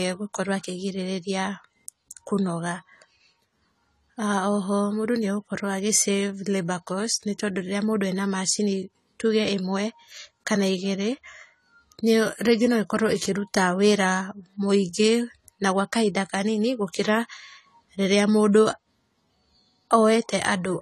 egũkorwo akĩrigĩrĩria kũnoga, oho mũndũ nĩ agũkorwo agĩ save labour cost nĩ tondũ rĩrĩa mũndũ ena macini rĩngĩ tuge ĩmwe kana igĩrĩ rĩngĩ no ĩkorwo ĩkĩruta wĩra mĩingĩ na gwa kahinda kanini gũkĩra rĩrĩa mũndũ oete andũ